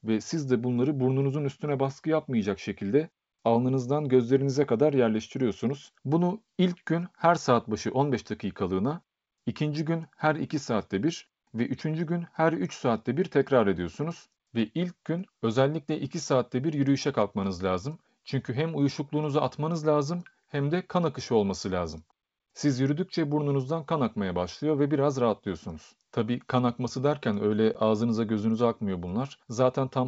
ve siz de bunları burnunuzun üstüne baskı yapmayacak şekilde alnınızdan gözlerinize kadar yerleştiriyorsunuz. Bunu ilk gün her saat başı 15 dakikalığına, ikinci gün her 2 saatte bir ve üçüncü gün her 3 saatte bir tekrar ediyorsunuz. Ve ilk gün özellikle 2 saatte bir yürüyüşe kalkmanız lazım. Çünkü hem uyuşukluğunuzu atmanız lazım hem de kan akışı olması lazım. Siz yürüdükçe burnunuzdan kan akmaya başlıyor ve biraz rahatlıyorsunuz. Tabi kan akması derken öyle ağzınıza gözünüze akmıyor bunlar. Zaten